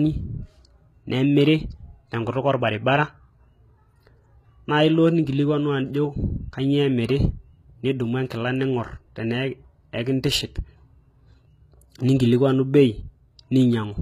nemiri tenkutuk orbaribara naa ilo ningilikuanu ajo kanyioo emiri nidumu enkila ning'or tenaa enkitiship ningilikuanu bei ninyiang'u.